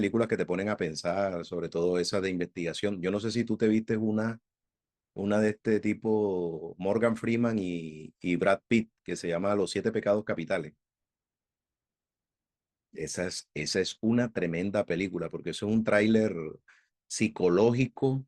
películas que te ponen a pensar, sobre todo esas de investigación. Yo no sé si tú te vistes una, una de este tipo, Morgan Freeman y, y Brad Pitt, que se llama Los Siete Pecados Capitales. Esa es, esa es una tremenda película, porque eso es un tráiler psicológico